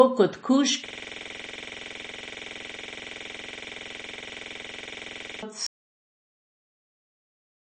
kot kužke kot